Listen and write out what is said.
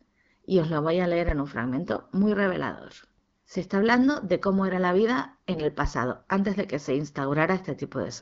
y os la voy a leer en un fragmento muy revelador. Se está hablando de cómo era la vida en el pasado, antes de que se instaurara este tipo de